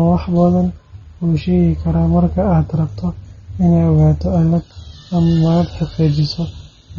wax badan kuu sheegi kara marka aad rabto inaad ogaato cilad ama aad xaqiijiso in